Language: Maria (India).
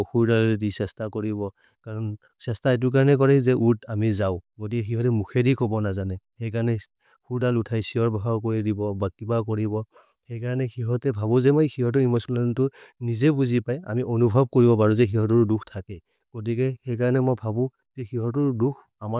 फुरीडाल करीबो, कारण स्यास्ता एटु काने करें जे उट आमें जाओ, वो दिए हिहोरे मुखेरी को बों ना जाने। हिहोरे फुरीडाल उठाई सिवर भाव करीबो, बक्किबा करीबो, हिहोरे हिहोते भावो जे मैं हिहोरो इमश्लान्तु निजे बुझी पाई। आमें अनुभाव करीबो बाड़ो जे हिहोरो डूख ठाके, वो दिगे हिहोरो डूख अमार